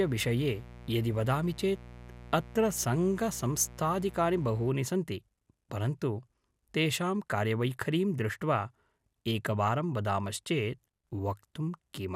विषये यदि वदामि चेत् अत्र सङ्गसंस्थादिकानि बहूनि सन्ति परन्तु तेषां कार्यवैखरीं दृष्ट्वा एकवारं वदामश्चेत् वक्तुं किमपि